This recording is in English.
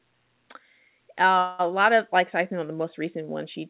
a lot of like I think the most recent one she